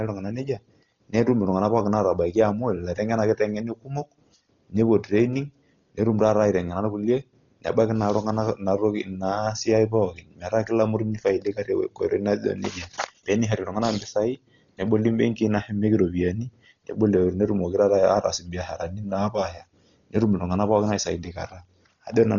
iltunganak nejia , netum iltunganak atabaiki amu ilaitengenak ake itengeni kumok, nepuo training netum taata aitengena irkulie , nebaiki naa iltunganak inatoki, inasiai pookin metaa kila mtu nifaidika tenkoitoi naijo nejia pee enishori iltunganak impisai , neboli imbenki ashu epiki iropiyiani netumoki taa ataas biashara naapasha , netumiltunganak pookin aisaidikata , ajo nanu